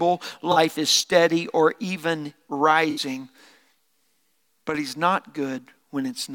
life is steady, or even rising. But He's not good when it's